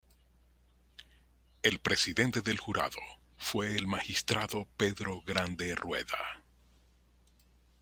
El presidente del jurado fue el magistrado Pedro Grande Rueda.